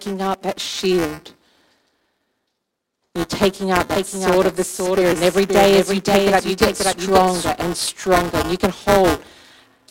up that shield. You're taking up that sword of the Spirit. And every day as you take it up, you get stronger and stronger. And you can hold